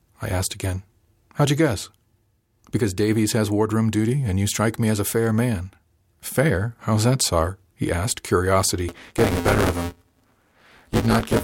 I asked again. How'd you guess? Because Davies has wardroom duty and you strike me as a fair man. Fair? How's that, Sar? he asked, curiosity getting the better of him. You'd not give